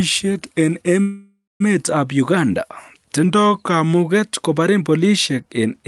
en emet ab Uganda: 'Tindoi kamuket koparin polisiek' en